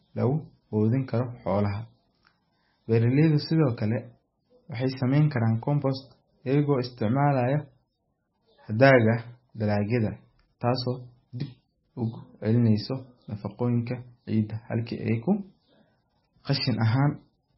lagu qudhin karo xolaha, beera leyda sithokale waxee sameyni karan compost iyaga oo isticmalaya hadaga dalagyaadu tas oo ku celineysa nafaqoyinka ciida halka ee ahan